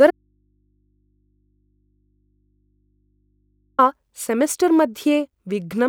semester मध्ये विघ्नं